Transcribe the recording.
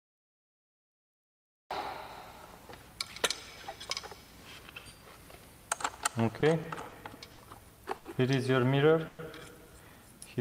okay here is your mirror